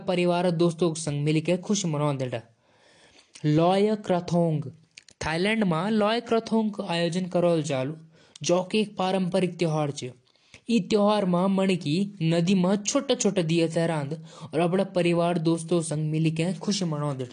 क रचनाएं, दुनिया भर म पढ़ी जालु। बाख और बीथोवन जैंसौ संगीतकार यहां पैदा होलि।